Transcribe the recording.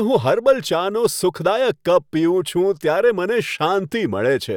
હું હર્બલ ચાનો સુખદાયક કપ પીઉં છું, ત્યારે મને શાંતિ મળે છે.